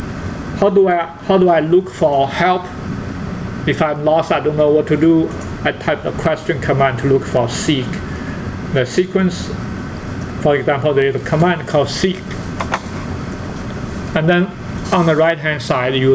how do I, how do I look for help? If I'm lost, I don't know what to do. I type the question command to look for seq. The sequence, for example, there is a command called seq and then on the right hand side, you will